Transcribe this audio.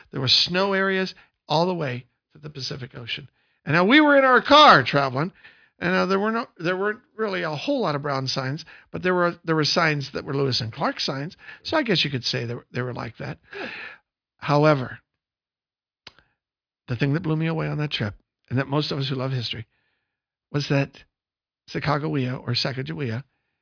There were snow areas all the way to the Pacific Ocean. And now we were in our car traveling, and uh, there were no, there weren't really a whole lot of Brown signs, but there were there were signs that were Lewis and Clark signs. So I guess you could say they were, they were like that. However, the thing that blew me away on that trip, and that most of us who love history, was that Sacagawea or Sacagawea